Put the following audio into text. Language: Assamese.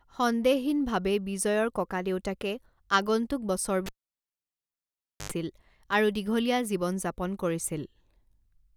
সন্দেহহীনভাৱে বিজয়ৰ ককাদেউতাকে আগন্তুক বছৰবোৰ খাইছিল আৰু দীঘলীয়া জীৱন যাপন কৰিছিল।